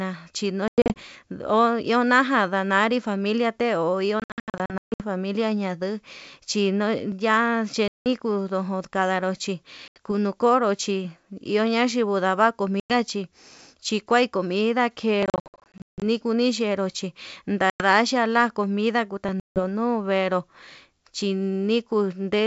chinoye chi oniajan ndanare familia te inriona, jan ndanari familia ña'a nduu chino'o ya'a yeniku kundu kayanro chí kuu no kiunro china kuño ndava comida chí, chikuai comida kenró nikuuni xhero chí ndadaxhia la comida ndaneru nuu venru chinekuu